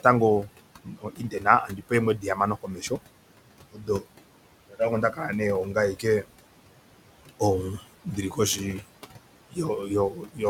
natango internal handi pewa eemwedi hamano komesho odo natango ndakala nee onga aike oo ndili koshi yo- yo- yo